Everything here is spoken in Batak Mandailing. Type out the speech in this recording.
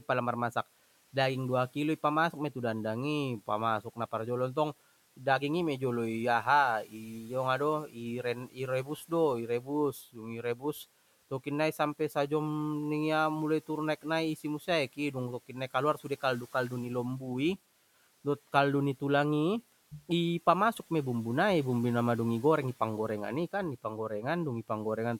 pala marmasak daging dua kilo ipamasuk mei tu dandang i i pamasuk naprjolo ntong daging i mei parjolo i aha i onga do i rebus do i rebus dung i rebus tokinnai sampe sajom ningia mulai turun aek i isi muse aek i dung tokinnai kaluar sude kaldu kaldu ni lombui dot kaldu ni tulangi ipamasuk mei bumbu nai bumbu na madung i goreng ipanggorengan i kan i panggorengan dung i panggorengan